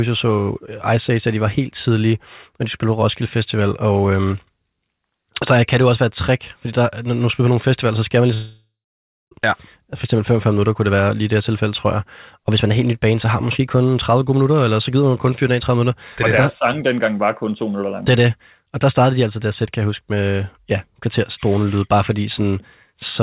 husker, jeg så Ice Age, da de var helt tidlige, og de spillede Roskilde Festival, og øhm, så kan det jo også være et trick, fordi der, når man spiller på nogle festivaler, så skal man ligesom Ja. For eksempel 45 minutter kunne det være lige det her tilfælde, tror jeg. Og hvis man er helt nyt bane, så har man måske kun 30 gode minutter, eller så gider man kun 4 30 minutter. Det og der, der sang dengang var kun 2 minutter lang. Det er det. Og der startede de altså der sæt, kan jeg huske, med ja, kvarters lyd, bare fordi sådan, så